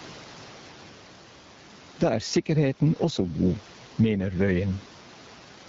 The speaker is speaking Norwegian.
Da er sikkerheten også god, mener Wøien.